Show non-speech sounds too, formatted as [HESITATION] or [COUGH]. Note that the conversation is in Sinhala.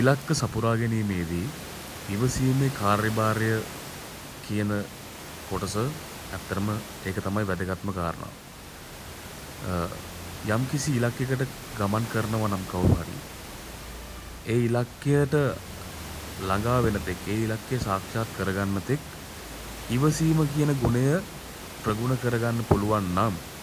ඉල්ලක සපුරා ගැනීමේදී [HESITATION] ඉවසීමේ කාර්යභාරය [HESITATION] කියන කොටස [HESITATION] ඇත්තටම [HESITATION] ඒක තමයි වැදගත්ම කාරණය. [HESITATION] යම්කිසි ඉලක්කයකට [HESITATION] ගමන් කරනවා නම් කවුරු හරි [HESITATION] [NOISE] ඒ ඉලක්කයට [HESITATION] ළඟා වන තෙක් [HESITATION] ඒ ඉලක්කය [HESITATION] සාක්ෂාත් කර ගන්න තෙක් [HESITATION] ඉවසීම කියන ගුණය ප්‍රගුණ කරගන්න පුළුවන් නම්